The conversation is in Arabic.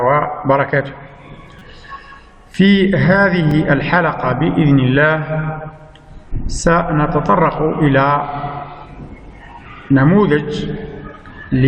وبركاته في هذه الحلقة بإذن الله سنتطرق إلى نموذج